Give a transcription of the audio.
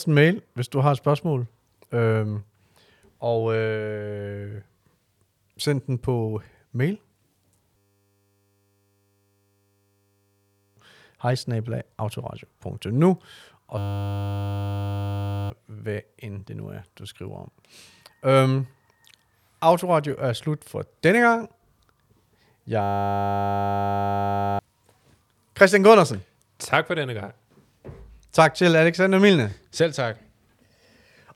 en mail, hvis du har et spørgsmål. Øh, og øh, send den på mail. Hej, snabelag, autoradio.nu. Og hvad end det nu er, du skriver om. Øh, Autoradio er slut for denne gang. Jeg Christian Gundersen. Tak for denne gang. Tak til Alexander Milne. Selv tak.